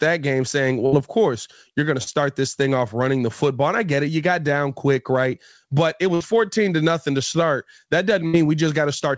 that game saying, well, of course, you're going to start this thing off running the football. And I get it. You got down quick, right? But it was 14 to nothing to start. That doesn't mean we just got to start